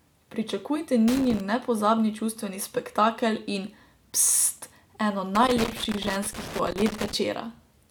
Pričakujte Ninin nepozabni čustveni spektakel in, pssst, eno najlepših ženskih toalet večera!